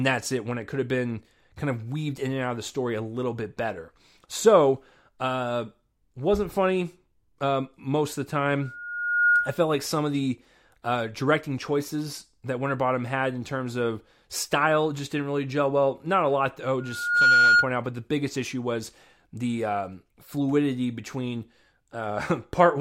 that's it when it could have been kind of weaved in and out of the story a little bit better. So, uh, wasn't funny um, most of the time. I felt like some of the uh, directing choices that Winterbottom had in terms of style just didn't really gel well. Not a lot, though, just something I want to point out. But the biggest issue was the um, fluidity between uh, part